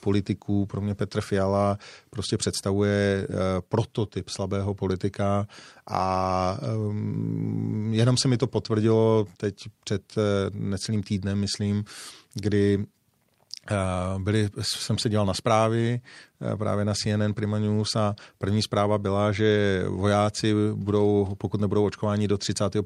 politiků. Pro mě Petr Fiala prostě představuje prototyp slabého politika a ehm, jenom se mi to potvrdilo teď před eh, necelým týdnem, myslím, kdy eh, byli, jsem se dělal na zprávy eh, právě na CNN Prima News a první zpráva byla, že vojáci budou, pokud nebudou očkováni do 31.